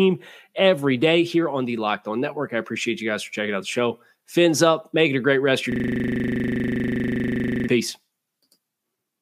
every day here on the Locked On Network. I appreciate you guys for checking out the show. Fins up. Make it a great rest of your Peace.